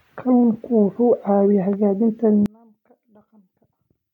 Kalluunku wuxuu caawiyaa xoojinta nidaamka deegaanka.